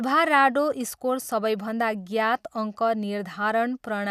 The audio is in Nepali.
अल्भाराडो स्कोर सबैभन्दा ज्ञात अङ्क निर्धारण